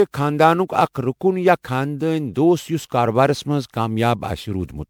خانٛدانُک اَکھ رُکُن یا خانٛدٲنۍ دوست یُس کارٕبارس منٛز کامیاب آسہِ روٗدمُت۔